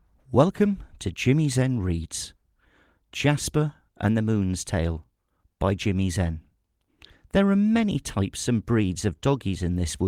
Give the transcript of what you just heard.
Welcome to Jimi Zen Reads Jasper and the Moon's Tail by Jimi Zen. There are many types and breeds of doggies in this